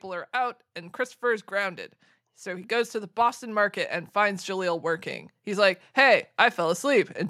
are out, and Christopher's grounded. So he goes to the Boston market and finds Jalil working. He's like, Hey, I fell asleep. And